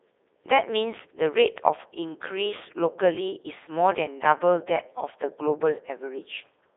that means the rate of increase locally is more than double that of the global average